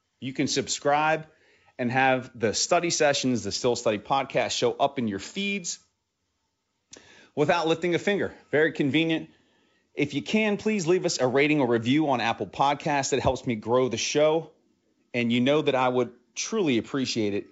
You can subscribe and have the study sessions, the Steel Study podcast show up in your feeds without lifting a finger. Very convenient. If you can, please leave us a rating or review on Apple Podcasts. That helps me grow the show. And you know that I would truly appreciate it.